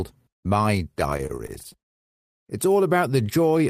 My Diaries. It's all about the joy